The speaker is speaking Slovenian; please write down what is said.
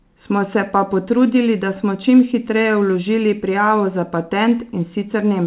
Smo se pa potrudili, da smo čim hitreje vložili prijavo za patent, in sicer